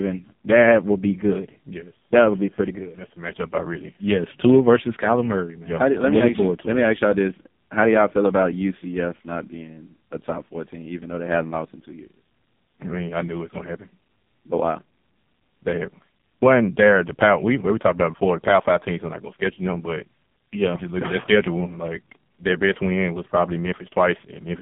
that will be good. Yes, that would be pretty good. That's a matchup I really. Yes, Tua versus Kyler Murray, man. did, let, me you, let me ask you, let me ask y'all this: How do y'all feel about UCF not being a top fourteen, even though they hadn't lost in two years? I mean, I knew it was gonna happen. But why? They when they're the power we we talked about before the power five teams are not gonna schedule them, but yeah. Just look at their schedule. Like their best win was probably Memphis twice, and Memphis